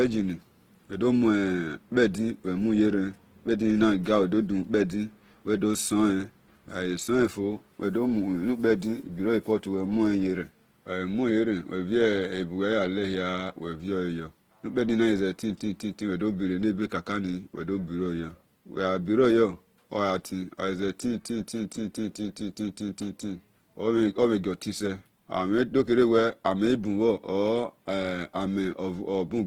gini uwedo mue potu yeren, uwido he emhin-hia yo oghaghi ze tin, tin, tin u wido he emhin hia yo-enukpedin gha ze tin tin uwido-bere-bekaka your ogha tin ogha ghi ze tin, tin, tin-omhen eghio tise uwidoke-re we amen-bunbhor